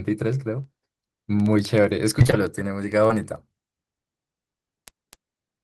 veintitrés creo. Muy chévere. Escúchalo, tiene música bonita.